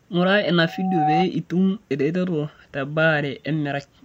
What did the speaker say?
Ngura ina fidio pee itum eretoto tebaare emerai.